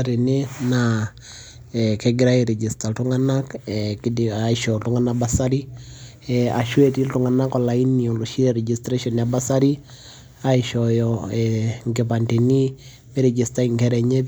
tene naa kegirai ai register iltung'anak, aisho iltung'anak bursary ee ashu etii iltung'anak olaini te registration e bursary aishooyo inkipandeni pee iregistai nkera enye